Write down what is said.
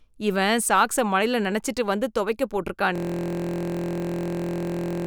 even சாக்ஸ மழைல நனச்சிட்டு வந்து துவைக்க போட்டுருக்கானே,